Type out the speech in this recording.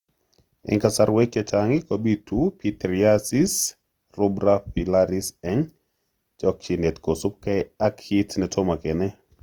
Eng' kasarwek chechang' kobitu pityriasis rubra pilaris eng' chokchinet kosubkei ak kiit netomo kenai